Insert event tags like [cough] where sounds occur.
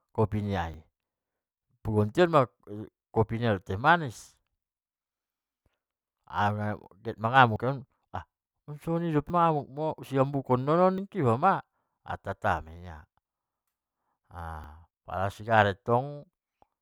kopi niai, pagontion ma kopi nia dohot teh manis, get mangamuk ia ambungkon non kopi mon niba ma, martata ma ia [hesitation] pala sigaret tong